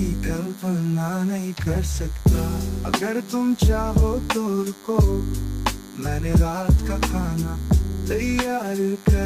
की कल्पना नहीं कर सकता अगर तुम चाहो तो रुको मैंने रात का खाना तैयार